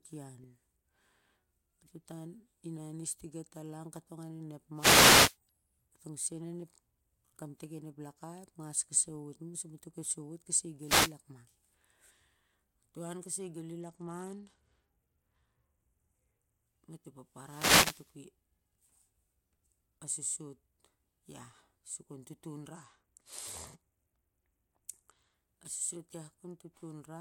ki an matoh tan inan is tiga talang ka tong a nen ep mal an kaptiken ep lak ep ingas a digan kon sowot kasai gali an lakman kon sowot kasai gali an lakman ma toh an kasai gali an lakman matoh paparai ma toh ki a sosot iah kon tutun rah, a sosot iah kon tutun rah